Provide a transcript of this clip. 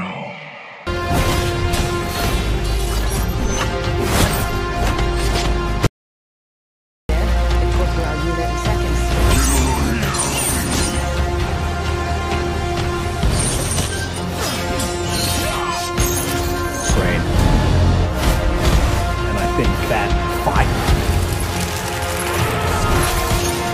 think that fight.